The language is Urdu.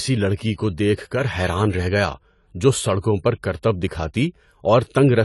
سی لڑکی کو دیکھ کر حیران رہ گیا جو سڑکوں پر کرتب دکھاتی اور تنگ